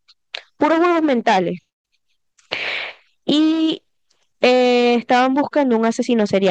Puros juegos mentales. Y eh, estaban buscando un asesino serial.